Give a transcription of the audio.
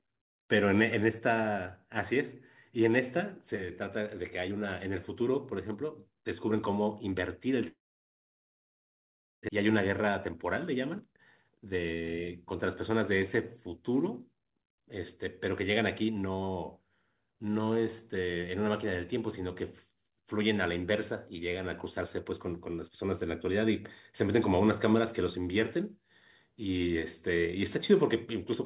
Pero en, en esta, así es. Y en esta se trata de que hay una, en el futuro, por ejemplo, descubren cómo invertir el Y hay una guerra temporal, le llaman, de, contra las personas de ese futuro, este, pero que llegan aquí no, no este, en una máquina del tiempo, sino que f- fluyen a la inversa y llegan a cruzarse pues con, con las personas de la actualidad y se meten como a unas cámaras que los invierten y, este, y está chido porque incluso